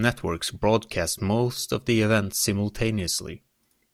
networks broadcast most of the events simultaneously.